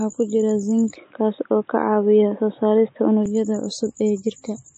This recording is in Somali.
waxaa ku jira zinc, kaas oo ka caawiya soo saarista unugyada cusub ee jirka.